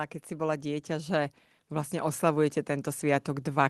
keď si bola dieťa, že vlastne oslavujete tento sviatok dvakrát?